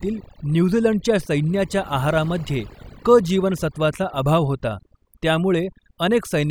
न्यूझीलंडच्या सैन्याच्या आहारामध्ये क जीवनसत्वाचा अभाव होता, त्यामुळे अनेक